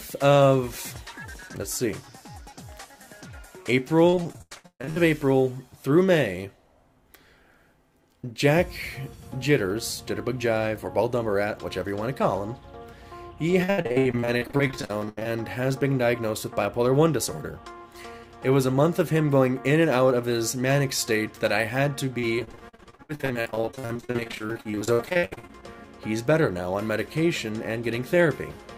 of, let's see, April, end of April through May, Jack Jitters, Jitterbug Jive, or Bald Number whichever you want to call him, he had a manic breakdown and has been diagnosed with bipolar 1 disorder. It was a month of him going in and out of his manic state that I had to be with him at all times to make sure he was okay. He's better now on medication and getting therapy.